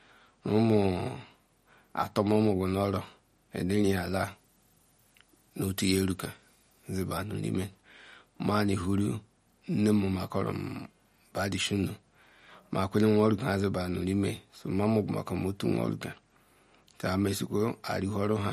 nu ruma eto momuru eleviya lara no otu nyenka zida nu reme mo nu ihum inum muma korom bada isanu ma gwelem nworika ziba nu re me mamu masi otu nhw ruka ka me sikwo ari